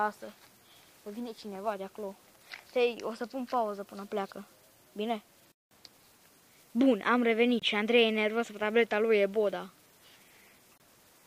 lasă. Vine cineva de acolo. Stai, o să pun pauză până pleacă. Bine? Bun, am revenit și Andrei e nervos pe tableta lui e boda.